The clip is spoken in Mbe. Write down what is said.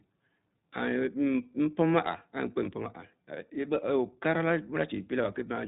eyeu, mpomu ala ane chie som aha briela dis pienten bre